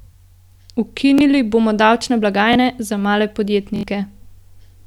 Ukinili bomo davčne blagajne za male podjetnike.